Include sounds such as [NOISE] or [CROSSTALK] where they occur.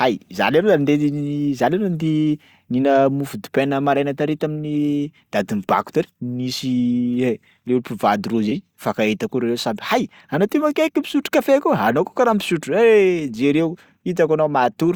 Hay, za leroa andeha [UNINTELLIGIBLE] za leroa andeha nihina mofo dipaina maraina tary tamin'ny dadin'i Bako tary, nisy ay le mpivady roa zay nifankahita koa reo samby hay! Anao ty moa kaiky misotro kafe koa, anao koa karaha misotro. Eehh! jereo hitako anao matory